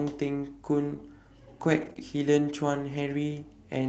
Teng Koon Kwek Hian Chuan Henry and